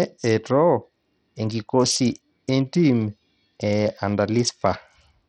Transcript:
etoo enkikosi entim e antalispa